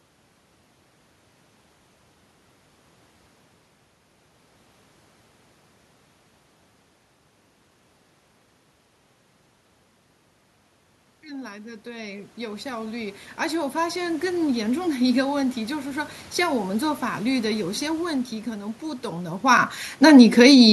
更来的对有效率，而且我发现更严重的一个问题就是说，像我们做法律的，有些问题可能不懂的话，那你可以